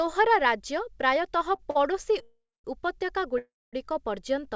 ଲୋହରା ରାଜ୍ୟ ପ୍ରାୟତଃ ପଡ଼ୋଶୀ ଉପତ୍ୟକାଗୁଡ଼ିକ ପର୍ଯ୍ୟନ୍ତ